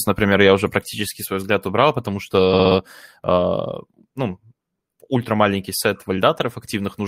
например, я уже практически свой взгляд убрал, потому что, э, ну, ультрамаленький сет валидаторов активных